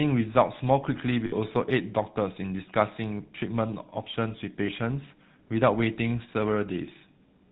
results more quickly will also aid doctors in discussing treatment options with patients without waiting several days